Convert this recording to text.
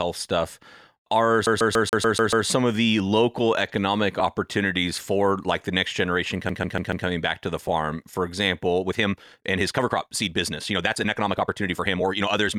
health stuff are some of the local economic opportunities for like the next generation coming back to the farm for example with him and his cover crop seed business you know that's an economic opportunity for him or you know others